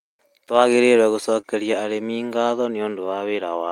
Tũagĩrĩirwo gũcokeria arĩmĩ gatho nĩũndũ wa wĩra